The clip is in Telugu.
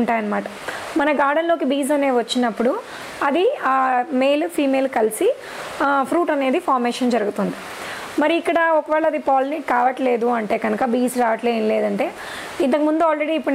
ఉంటాయన్నమాట మన గార్డెన్లోకి బీజ్ అనేవి వచ్చినప్పుడు అది మేల్ ఫీమేల్ కలిసి ఫ్రూట్ అనేది ఫార్మేషన్ జరుగుతుంది మరి ఇక్కడ ఒకవేళ అది పాలినేట్ కావట్లేదు అంటే కనుక బీస్ రావట్లేదు ఏం లేదంటే ఇంతకుముందు ఆల్రెడీ ఇప్పుడు